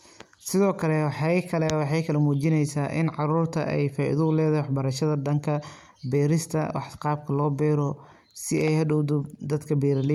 sido kale waxe kalo muujineysa in ay caruurta faaido uleedahay waxbarashada dhanka beerista wax qaabka loo beero si ay hadhowdo dadka beeraleyda